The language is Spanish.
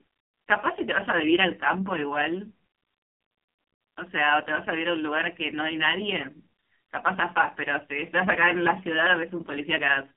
capaz si te vas a vivir al campo igual, o sea, o te vas a vivir a un lugar que no hay nadie, capaz afás, pero si estás acá en la ciudad ves un policía cada s-